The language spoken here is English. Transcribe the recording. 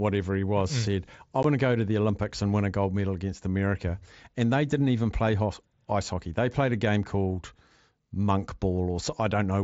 whatever he was, mm. said, I want to go to the Olympics and win a gold medal against America. And they didn't even play ho- ice hockey. They played a game called monk ball or so, I don't know